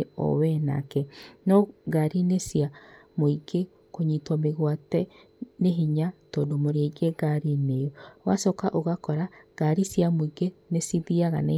o we nake. No ngari-inĩ cia mũingĩ, kũnyitwo mĩgwate nĩ hinya, tondũ mũrĩ aingĩ ngari-inĩ ĩyo. Ũgacoka ũgakora ngari cia mũingĩ nĩ cithiaga na